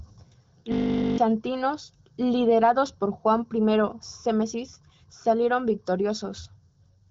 bizantinos, liderados por Juan I Tzimisces, salieron victoriosos.